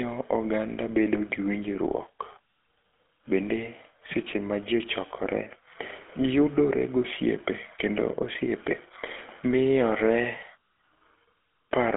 oganda bedo gi winjruok, bende seche ma jii ochokore, jii yudore gi osiepe kendo osiepe miyore paro